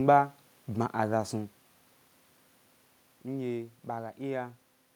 ɓa bma aza snu, nɗye ɓa ga iya